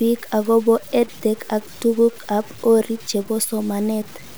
piik akopo EdTech ak tug'uk ab orit chepo somanet